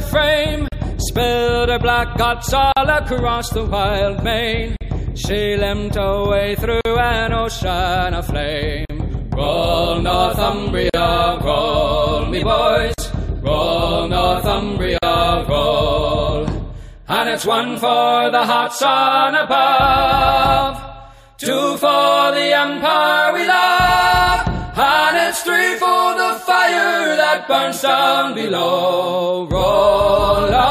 frame spilled her black guts all across the wild main. She limped away through an ocean of flame. Roll, Northumbria, roll, me boys. Roll Northumbria, roll. And it's one for the hot sun above, two for the empire we love, and it's three for the fire that burns down below. Roll